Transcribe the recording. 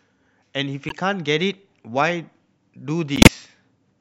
and if he can't get it why do this